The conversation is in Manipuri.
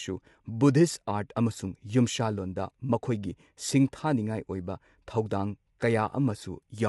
ꯑꯁꯤꯁꯨ ꯕꯨꯙꯤꯁꯠ ꯑꯥꯔꯠ ꯑꯃꯁꯨꯡ ꯌꯨꯝꯁꯥꯂꯣꯟꯗ ꯃꯈꯣꯏꯒꯤ ꯁꯤꯡꯊꯥꯅꯤꯡꯉꯥꯏ ꯑꯣꯏꯕ ꯊꯧꯗꯥꯡ ꯀꯌꯥ ꯑꯃꯁꯨ